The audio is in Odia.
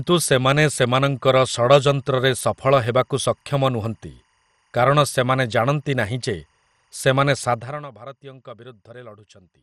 ସେମାନେ ସେମାନଙ୍କର ଷଡ଼ଯନ୍ତ୍ରରେ ସଫଳ ହେବାକୁ ସକ୍ଷମ ନୁହଁନ୍ତି, କାରଣ ସେମାନେ ଜାଣନ୍ତି ନାହିଁ ଯେ ସେମାନେ ସାଧାରଣ ଭାରତୀୟଙ୍କ ବିରୁଦ୍ଧରେ ଲଢ଼ୁଛନ୍ତି ।